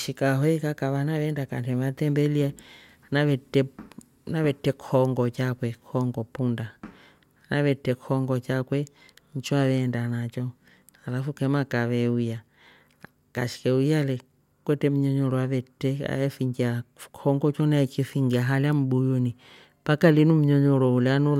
ishika ho kava kaveenda kanevatemebelea na vetre kihongo chakwe kihongo punda, navetre kihongo chakwe ncho aveenda nacho alafu kema akave uya. kashike uya le kwetre mnyonyoro avetre he aefinjia kihongo cho. kihongo cho naechifinjiya halya mbuyuni mpaka linu mnyonyoro ulya